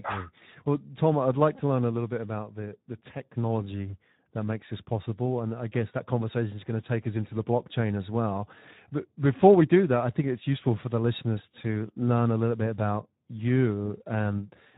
Well, Tom, I'd like to learn a little bit about the the technology that makes this possible. And I guess that conversation is going to take us into the blockchain as well. But before we do that, I think it's useful for the listeners to learn a little bit about you and